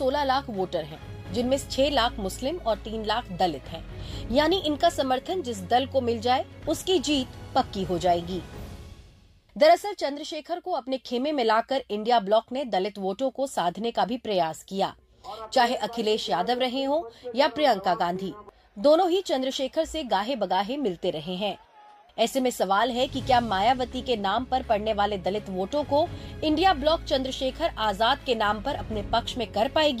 16 lakh voter हैं जिनमें 6 लाख मुस्लिम और 3 लाख दलित हैं यानी इनका समर्थन जिस दल को मिल जाए उसकी जीत पक्की हो जाएगी दरअसल चंद्रशेखर को अपने खेमे में लाकर इंडिया ब्लॉक ने दलित वोटों को साधने का भी प्रयास किया चाहे अखिलेश यादव रहे हों या प्रियंका गांधी दोनों ही चंद्रशेखर से गाहे बगाहे मिलते रहे हैं ऐसे में सवाल है कि क्या मायावती के नाम पर पड़ने वाले दलित वोटों को इंडिया ब्लॉक चंद्रशेखर आजाद के नाम पर अपने पक्ष में कर पाएगी